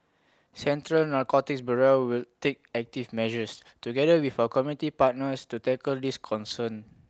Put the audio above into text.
central narcotics bureau will take active measures together with our community partners to tackle this concern